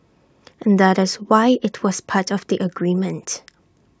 and that is why IT was part of the agreement